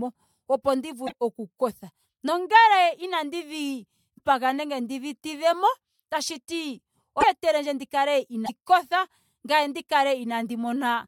opo ndi vule oku kotha nongele inandi dhi dhipaga nenge ndi dhi tidhemo tashiti etelendje ndi kale inaandi kotha ngame ndi kale inaandi mona